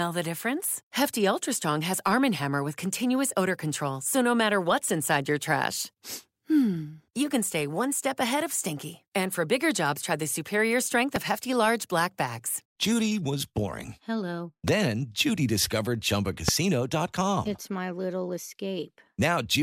the difference? Hefty Ultra Strong has Arm & Hammer with continuous odor control, so no matter what's inside your trash, hmm, you can stay one step ahead of stinky. And for bigger jobs, try the superior strength of Hefty Large Black Bags. Judy was boring. Hello. Then Judy discovered ChumbaCasino.com. It's my little escape. Now Judy's